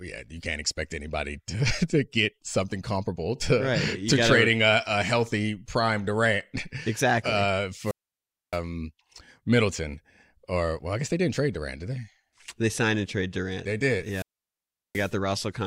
yeah, you can't expect anybody to, to get something comparable to right. to gotta, trading a, a, healthy prime Durant exactly uh, um, Middleton or well, I guess they didn't trade Durant, did they? They signed and traded Durant. They did. the Russell